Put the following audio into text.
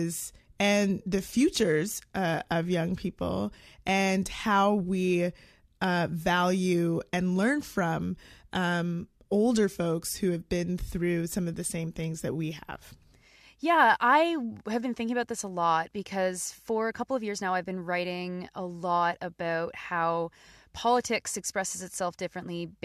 and the futures uh, of young people and how we uh, value and learn from um, older folks who have been through some of the same things that we have. Yeah, I have been thinking about this a lot because for a couple of years now, I've been writing a lot about how politics expresses itself differently